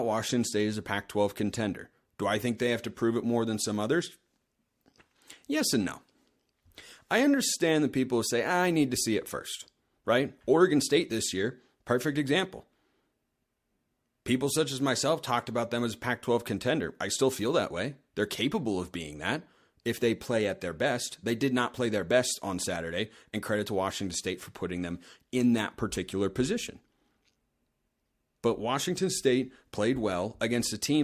Washington State as a Pac 12 contender. Do I think they have to prove it more than some others? Yes and no. I understand the people who say, ah, I need to see it first, right? Oregon State this year, perfect example. People such as myself talked about them as a Pac 12 contender. I still feel that way. They're capable of being that if they play at their best. They did not play their best on Saturday, and credit to Washington State for putting them in that particular position. But Washington State played well against a team